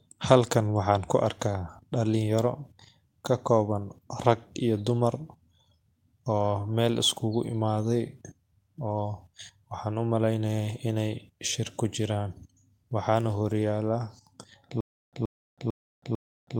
Halkan waxaan ku arkaa dalin yara ka kooban rag iyo dumar oo meel iskugu imaaden waxaan umaleeya inaay shir kujiraan waxaa hor yaala kompitara.